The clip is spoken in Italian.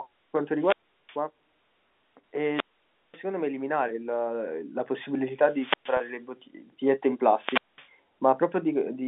quanto e secondo me, eliminare il- la possibilità bottigliette in plastica, ma proprio di, di